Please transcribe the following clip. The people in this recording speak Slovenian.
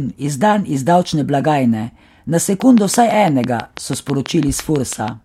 izdan iz davčne blagajne, na sekundo vsaj enega, so sporočili s Fursa.